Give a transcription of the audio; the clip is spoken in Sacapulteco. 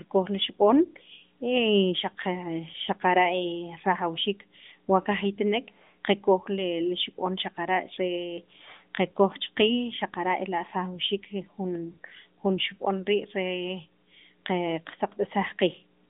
qakoj li xib'on xaqa xaqara' rajawxiik wa qajitnek qakoj li xib'on xaqara' re qakoj cha qaiij xaqara' ela' rajawxiik jun xib'on rii' re qasaqb'asaj qiij.